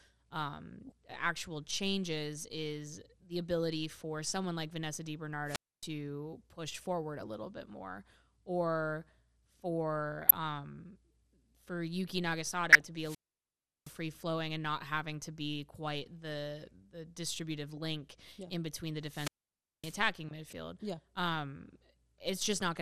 um, actual changes, is the ability for someone like Vanessa DiBernardo to push forward a little bit more, or for um, for Yuki Nagasato to be free flowing and not having to be quite the the distributive link yeah. in between the attacking midfield. Yeah. Um, it's just not going